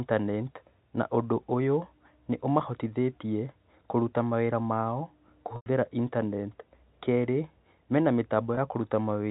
intaneti na ũndũ ũyũ nĩ ũmahotithĩtie kũruta mawĩra mao kũhũthĩra intaneti. Kerĩ, mena mĩtambo ya kũruta mawĩra